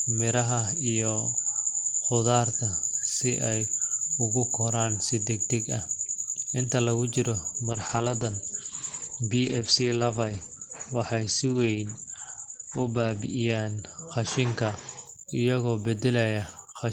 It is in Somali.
miraha iyo khudaarta si ay ugu koraan si degdeg ah. Inta lagu jiro marxaladan, BFC larvae waxay si weyn u baabi’iyaan qashinka, iyagoo beddelaya